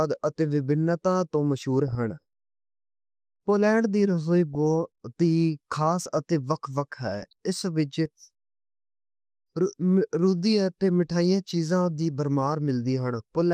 اتے وکھراپن توں مشہور ہن۔ پولینڈ دی رسوئی بہت خاص اتے وکھ وکھ ہے۔ اس وچ روٹی اتے مٹھیاں چیزاں دی بھرمار ملدی ہن۔ پولینڈ